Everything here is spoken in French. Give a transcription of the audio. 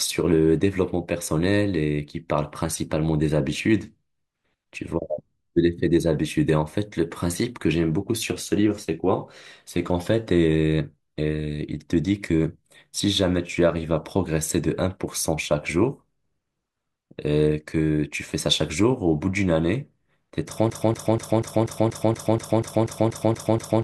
sur le développement personnel et qui parle principalement des habitudes, tu vois, de l'effet des habitudes. Et en fait, le principe que j'aime beaucoup sur ce livre, c'est quoi? C'est qu'en fait, euh, euh, il te dit que si jamais tu arrives à progresser de un pour cent chaque jour, euh, que tu fais ça chaque jour, au bout d'une année, t'es 36